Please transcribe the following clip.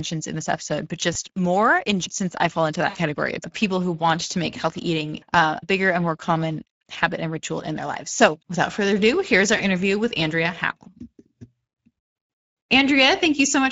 mentions in this episode, but just more. In, since I fall into that category of people who want to make healthy eating uh, bigger and more common habit and ritual in their lives. So, without further ado, here's our interview with Andrea Howe. Andrea, thank you so much